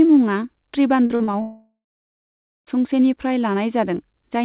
मुङा त्रिबान्द्रमआव न'सुंसेनिफ्राय लानाय जादों,